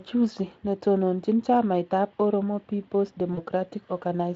Majuzi Netononjin chamait ab Oromo People's Democratic Organization